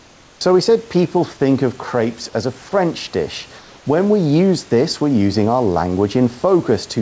So we said people think of crepes as a French dish. When we use this, we're using our language in focus to